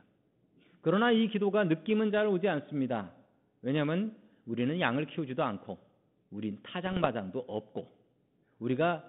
그러나 이 기도가 느낌은 잘 오지 않습니다. 왜냐하면 우리는 양을 키우지도 않고 우린 타장마당도 없고 우리가